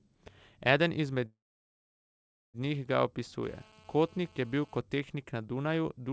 Eden izmed njih ga opisuje: "Kotnik je bil kot tehnik na Dunaju